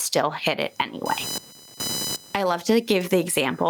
still hit it anyway. I love to give the example of